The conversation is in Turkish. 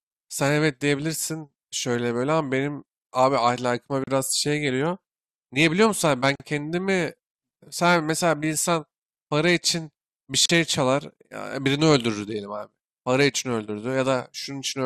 Sen evet diyebilirsin şöyle böyle ama benim abi ahlakıma biraz şey geliyor. Niye biliyor musun abi? Ben kendimi sen mesela bir insan para için bir şey çalar ya birini öldürür diyelim abi. Para için öldürdü ya da şunun için